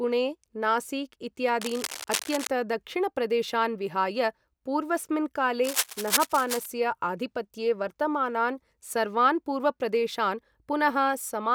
पुणे नासिक इत्यादीन् अत्यन्तदक्षिणप्रदेशान् विहाय पूर्वस्मिन् काले नहपानस्य आधिपत्ये वर्तमानान् सर्वान् पूर्वप्रदेशान् पुनः